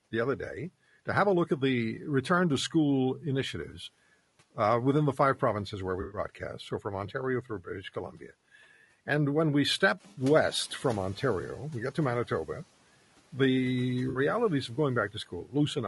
the other day to have a look at the return to school initiatives uh, within the five provinces where we broadcast, so from Ontario through British Columbia. And when we step west from Ontario, we get to Manitoba, the realities of going back to school loosen